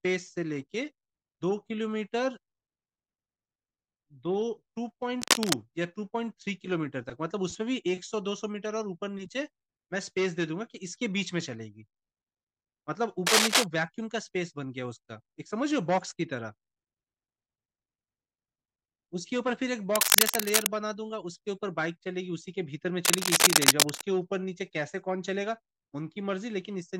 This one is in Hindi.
स्पेस से लेके दो किलोमीटर दो टू पॉइंट टू या टू पॉइंट थ्री किलोमीटर तक मतलब उसमें भी एक सौ दो सौ मीटर और ऊपर नीचे मैं स्पेस दे दूंगा कि इसके बीच में चलेगी मतलब ऊपर नीचे वैक्यूम का स्पेस बन गया उसका एक समझ रहे हो बॉक्स की तरह उसके ऊपर फिर एक बॉक्स जैसा लेयर बना दूंगा उसके ऊपर बाइक चलेगी उसी के भीतर में चलेगी इसी रेंज में अब उसके ऊपर नीचे कैसे कौन चलेगा उनकी मर्जी लेकिन इससे